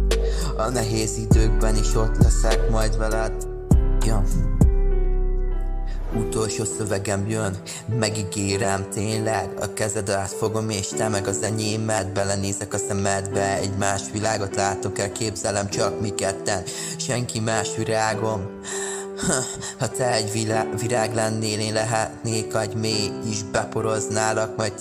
A nehéz időkben is ott leszek majd veled Yeah. Utolsó szövegem jön, megígérem tényleg A kezed át fogom és te meg az enyémet Belenézek a szemedbe, egy más világot látok el Képzelem csak mi ketten, senki más virágom ha te egy virág lennél, én lehetnék egy mély is Beporoználak majd